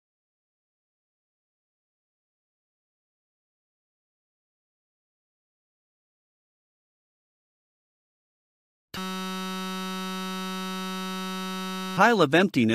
tile of emptiness